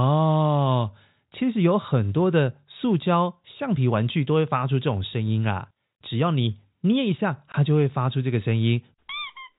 哦，其实有很多的塑胶橡皮玩具都会发出这种声音啦。只要你捏一下，它就会发出这个声音。